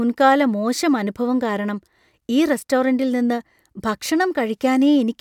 മുൻകാല മോശം അനുഭവം കാരണം ഈ റെസ്റ്റോറന്‍റിൽ നിന്ന് ഭക്ഷണം കഴിക്കാനേ എനിക്ക്